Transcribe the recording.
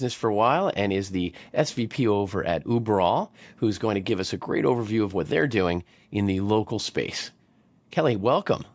for a while and is the SVP over at Uberall, who's going to give us a great overview of what they're doing in the local space. Kelly, welcome.